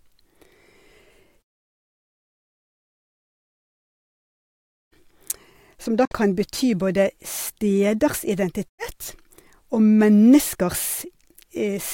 Som da kan bety både steders identitet og menneskers